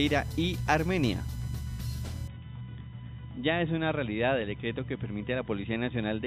Pereira y Armenia. Ya es una realidad el decreto que permite a la Policía Nacional